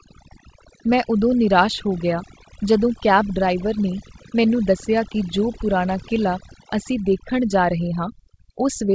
ਮੈਂ ਉਦੋਂ ਨਿਰਾਸ਼ ਹੋ ਗਿਆ ਜਦੋਂ ਕੈਬ ਡਰਾਈਵਰ ਨੇ ਮੈਨੂੰ ਦੱਸਿਆ ਕੀ ਜੋ ਪੁਰਾਣਾ ਕਿਲ੍ਹਾ ਅਸੀਂ ਦੇਖਣ ਜਾ ਰਹੇ ਹਾਂ ਉਸ ਵਿੱਚ